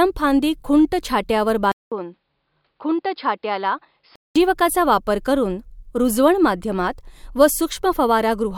कलमफांदी खुंट छाट्यावर बांधून, खुंटछाट्याला संजीवकाचा वापर करून, रूजवण माध्यमात व सूक्ष्मफवारागृहात